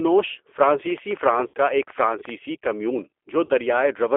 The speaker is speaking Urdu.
ظڑنوش فرانسیسی فرانس کا ایک فرانسیسی کمیون جو دریائے رون